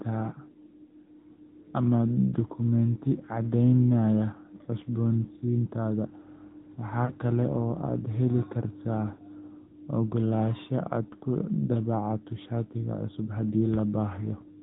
doontaa slip ama dukumeenti caddeynaya cusbooneysiinta. Waxa kale oo aad heli kartaa oggolaansho aad ku daabacato shatiga cusub haddii